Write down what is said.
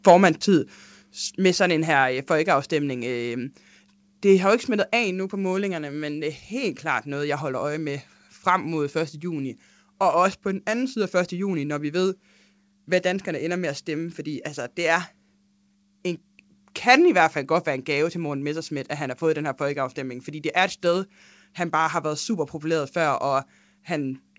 formandtid med sådan en her øh, folkeafstemning. Øh, det har jo ikke smittet af nu på målingerne, men det er helt klart noget, jeg holder øje med frem mod 1. juni. Og også på den anden side af 1. juni, når vi ved, hvad danskerne ender med at stemme, fordi altså, det er en, kan i hvert fald godt være en gave til Morten Messerschmidt, at han har fået den her folkeafstemning, fordi det er et sted, han bare har været super populær før, og han,